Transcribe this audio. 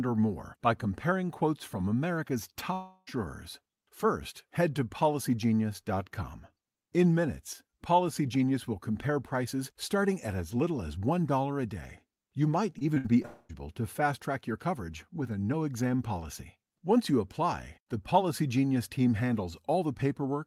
or more by comparing quotes from America's top insurers. First, head to policygenius.com. In minutes, Policy Genius will compare prices starting at as little as $1 a day. You might even be eligible to fast track your coverage with a no exam policy. Once you apply, the Policy Genius team handles all the paperwork